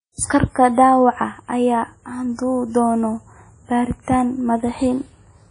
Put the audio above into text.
Askariga dhaawaca ah ayaa aadi doona baaritaan madaxa ah.